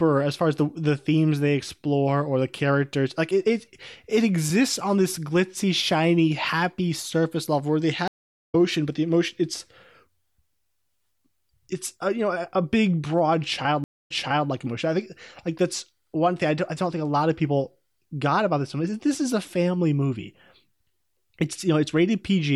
as far as the the themes they explore or the characters. Like it it, it exists on this glitzy, shiny, happy surface level where they have emotion, but the emotion it's it's a, uh, you know a, a big broad childlike emotion i think like that's one thing I don't, I don't think a lot of people got about this one is that this is a family movie. It's you know it's rated PG.